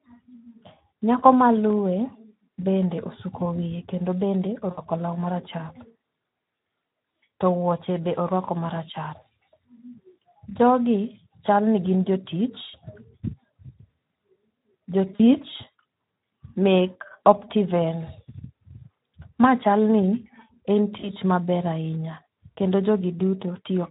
nyako maluwe bende osuko wiye kendo bende orwako law marachar to wuoche be orwako marachar. Jogi chal ni gin jotich , jotich mek optiven. Ma chal ni tich maber ahinya kendo jogi duto tiyo